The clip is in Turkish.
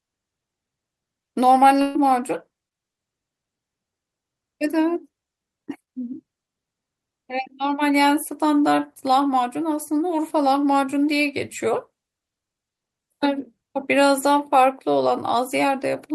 Normal lahmacun. Evet evet. Evet, normal yani standart lahmacun aslında Urfa lahmacun diye geçiyor. Evet, Biraz daha farklı olan az yerde